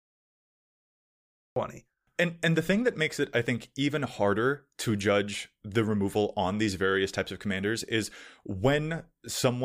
20. And and the thing that makes it I think even harder to judge the removal on these various types of commanders is when someone